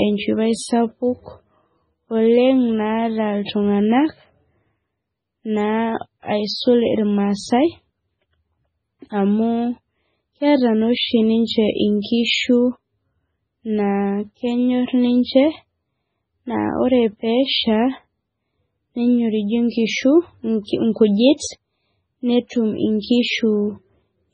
enchipae sapuk naata ltunganak aisul irmasaai amu keeta naoshi ninche nkishu nakenyor ninche kre pesha na kenyoriju nkujit netim nkishu